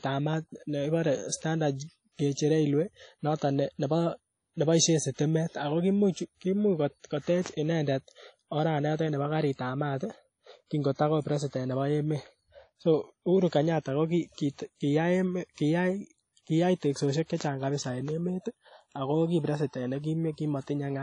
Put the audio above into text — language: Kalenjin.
maat nekibore standard gauge railway noton neboisien sitimet ako kimuch kotech inendet oret nebo karitab maat kingoto ko president nebo emet so Uhuru kenyatta ko kiyai teksosiek Che Chang kabisa en emet ak ki president nekimotinye ngaal